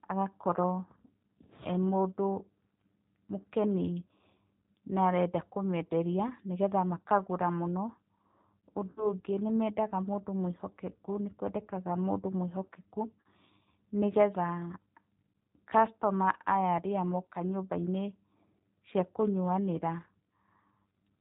agakorwo ee mũndũ mũkeni na arenda kũmenderia, nĩgetha makagũra mũno. Ũndũ ũngĩ nĩ mendaga mũndũ mwĩhokeku, nĩ kwendekaga mũndũ mwĩhokeku, nĩgetha customer aya rĩrĩa moka nyũmba-inĩ cia kũnyuanĩra